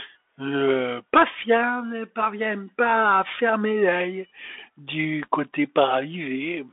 Le patient ne parvient pas à fermer l’œil du côté paralysé.